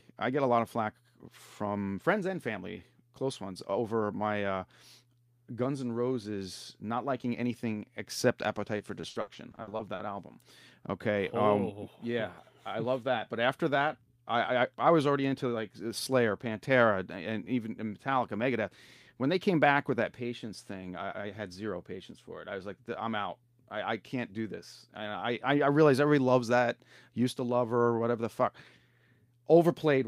I get a lot of flack from friends and family, close ones, over my uh, Guns N' Roses not liking anything except Appetite for Destruction. I love that album. Okay. Um, oh. Yeah, I love that. But after that, I, I, I was already into like Slayer, Pantera, and even Metallica, Megadeth. When they came back with that patience thing, I, I had zero patience for it. I was like, I'm out. I, I can't do this. And I, I, I realize everybody loves that, used to love her, or whatever the fuck. Overplayed